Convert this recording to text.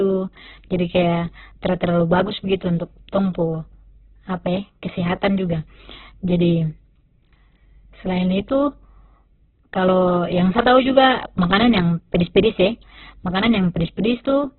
jadi kaya tra terlalu bagus begitu untuk tong pu kesehatan juga jadi, selain itu kalo yang sa tahu juga makanan yang pedis pedis eh makanan yang pedis pedis tu